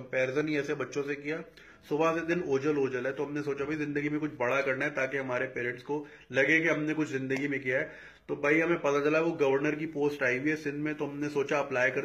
comparison ही ऐसे बच्चों से किया सुबह से दिन ओझल ओझल है तो हमने सोचा भाई जिंदगी में कुछ बड़ा करना है ताकि हमारे पेरेंट्स को लगे कि हमने कुछ जिंदगी में किया है तो भाई हमें पता चला वो गवर्नर की पोस्ट आई हुई है सिंध में तो हमने सोचा अप्लाई कर